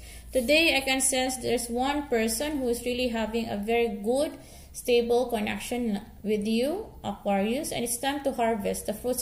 Today, I can sense there's one person who is really having a very good stable connection with you, Aquarius, and it's time to harvest the fruits